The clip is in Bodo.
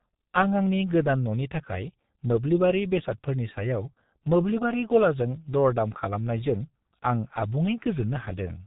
आं आंनि गोदान न'नि थाखाय मोब्लिबारि बेसादफोरनि सायाव मोब्लिबारि गलाजों दर-दाम खालामनायजों आं आबुङै गोजोननो हादों।